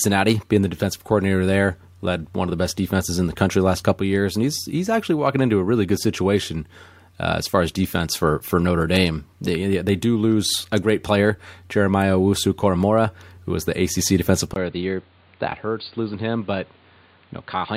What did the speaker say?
Cincinnati, being the defensive coordinator there led one of the best defenses in the country the last couple years, and he's he's actually walking into a really good situation uh, as far as defense for for Notre Dame. They they do lose a great player, Jeremiah Owusu-Koramoah, who was the ACC Defensive Player of the Year. That hurts losing him, but you know Kyle